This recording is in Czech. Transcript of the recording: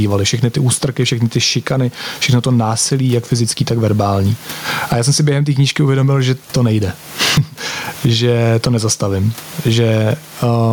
Všechny ty ústrky, všechny ty šikany, všechno to násilí, jak fyzický, tak verbální. A já jsem si během té knížky uvědomil, že to nejde. že to nezastavím. Že,